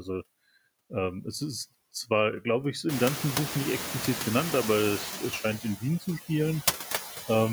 also ähm, es ist zwar, glaube ich, im ganzen Buch nicht explizit genannt, aber es, es scheint in Wien zu spielen.